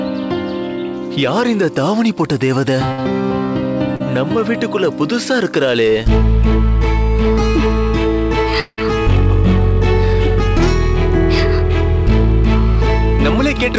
யார் இந்த தாவணி போட்ட தேவதை நம்ம வீட்டுக்குள்ள புதுசா இருக்கிறாளே நம்மளே